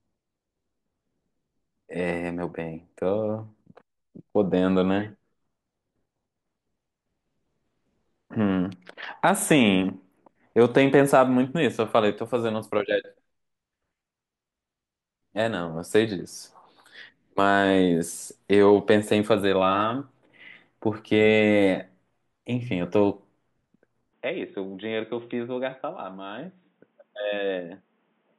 É, meu bem, tô podendo, né? Hum. Assim, eu tenho pensado muito nisso. Eu falei, tô fazendo uns projetos. É, não, eu sei disso. Mas eu pensei em fazer lá porque, enfim, eu tô. É isso, o dinheiro que eu fiz eu vou gastar lá, mas.